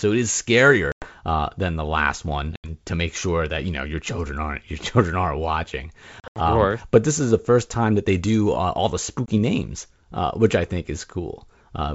is scarier uh, than the last one, and to make sure that you know your children aren't your children aren't watching. Of um, course. But this is the first time that they do uh, all the spooky names. Uh, which I think is cool uh,